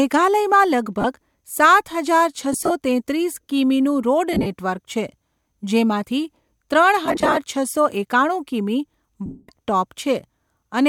મેઘાલયમાં લગભગ સાત હજાર છસો તેત્રીસ કિમીનું રોડ નેટવર્ક છે, જેમાંથી ત્રણ હજાર છસો એકાણું કિમી ટોપ છે અને